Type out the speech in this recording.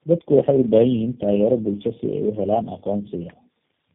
Dadku waxay u baahan yihiin taageero bulsho si ay u helaan aqoonsiga.